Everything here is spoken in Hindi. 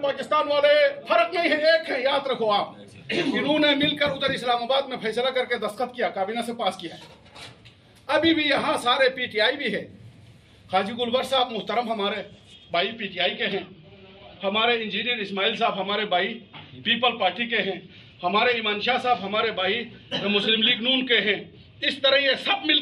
पाकिस्तान वाले फर्क नहीं है एक है याद रखो आप इन्होंने मिलकर उधर इस्लामाबाद में फैसला करके दस्तखत किया काबीना से पास किया अभी भी यहाँ सारे पीटीआई भी है हाजी गुलबर साहब मुहतरम हमारे भाई पीटीआई के हैं हमारे इंजीनियर इसमाइल साहब हमारे भाई पीपल पार्टी के हैं हमारे ईमान शाह साहब हमारे भाई मुस्लिम लीग नून के हैं इस तरह ये सब मिलकर